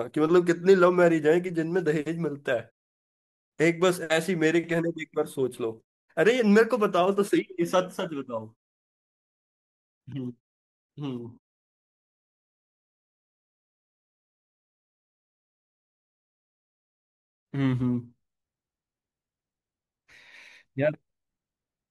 कि मतलब कितनी लव मैरिज हैं कि जिनमें दहेज मिलता है एक बस ऐसी मेरे कहने पे एक बार सोच लो अरे ये मेरे को बताओ तो सही ये सच सच बताओ हम्म हम्म हम्म हम्म, यार